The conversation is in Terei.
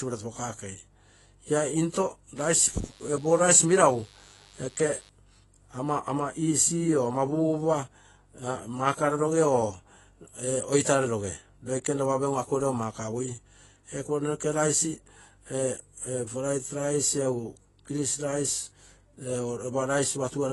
siporo to pakakei ia into ee pou rice melagu, oke ama ama easy or ama pugupa makaroroge or ee oitaroroge loikene lopa ee prite rice, egu kiesi rice, ego lopa rice lopaturuge